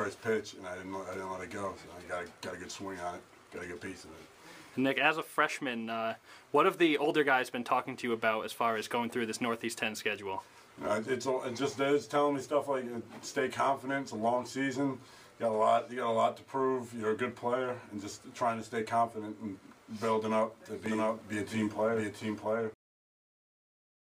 first pitch, and I didn't I didn't let it go. So I got a, got a good swing on it. Got a good piece of it. Nick, as a freshman, uh, what have the older guys been talking to you about as far as going through this Northeast 10 schedule? Uh, it's, it's just it's telling me stuff like uh, stay confident. It's a long season. You got a lot. You got a lot to prove. You're a good player, and just trying to stay confident and building up to be be a team player.